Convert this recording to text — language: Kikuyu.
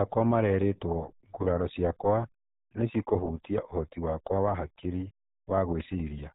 akwa marerigwo nguraro ciakwa nĩcĩkũhutia uhoti wa hakiri ciakwa wa gwĩciria.